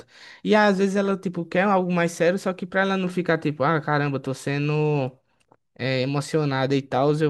E às vezes ela, tipo, quer algo mais sério, só que pra ela não ficar tipo, ah, caramba, eu tô sendo é, emocionada e tal, eu